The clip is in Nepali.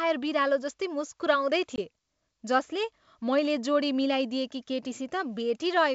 बिरालो जस्तै मुस्कुराउँदै थिए जसले मैले जोडी मिलाइदिएकी केटीसित भेटिरहेको